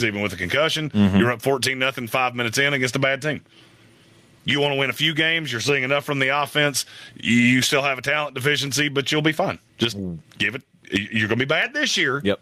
even with a concussion. Mm-hmm. You're up 14 nothing five minutes in against a bad team. You want to win a few games. You're seeing enough from the offense. You still have a talent deficiency, but you'll be fine. Just mm. give it. You're going to be bad this year. Yep.